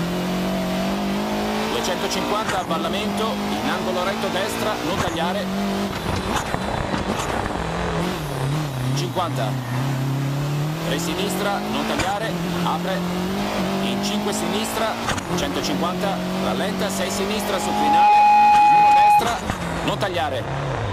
250 a ballamento, in angolo retto destra, non tagliare. 50. 3 sinistra, non tagliare, apre. In 5 sinistra, 150, rallenta, 6 sinistra sul finale, in 1 destra, non tagliare.